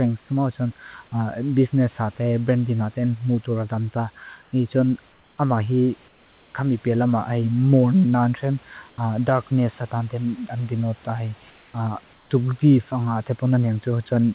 strength mo. Amahi. Business saate, branding raatein mutu raatam ta. Ni tsun amahi kamipela ma. A more nantrem. Darkness saate. To grieve.